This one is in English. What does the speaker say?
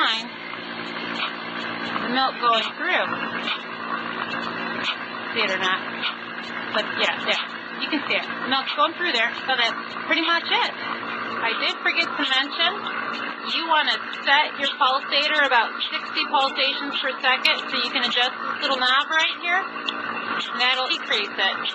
line, the milk going through. see it or not, but yeah, there. You can see it. The milk's going through there. that's pretty much it. I did forget to mention you want to set your pulsator about 60 pulsations per second so you can adjust this little knob right here that'll decrease it.